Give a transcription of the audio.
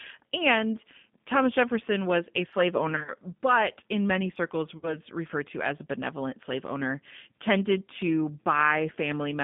And Thomas Jefferson was a slave owner, but in many circles was referred to as a benevolent slave owner, tended to buy family